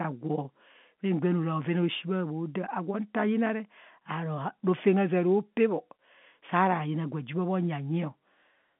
aro gwo. gwen gwen arạạ bhoven aoshi bhabho daa, aguro nta yina re, aro rofem hazaro pee bho saara yina gwa ji bho nyanyi ọ.